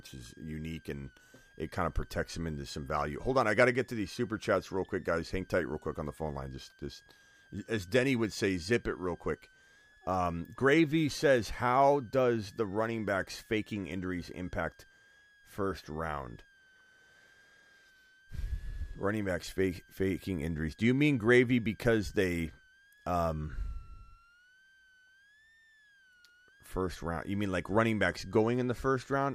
is unique and it kind of protects him into some value. Hold on, I got to get to these super chats real quick, guys. Hang tight, real quick on the phone line. Just just as Denny would say, zip it real quick. Um, Gravy says, "How does the running backs faking injuries impact first round?" Running backs fake, faking injuries. Do you mean Gravy because they, um, first round? You mean like running backs going in the first round?